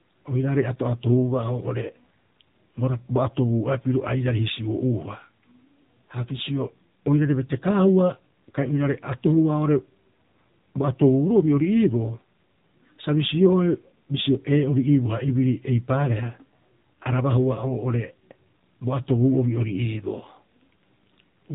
oiraarei ato'atohuuba oo'ore bo ra bo atobuu'oea piro airari hiso'uuha. Ha bisio oiraarei betekaahua kai oiraarei atohua oo'ore bo atobuuro'obi ori iiboo sa bisio'oe bisio ee, ori iiboha iibiri eipaareha arabahua oo'ore bo atoobuu'obi ori iiboo.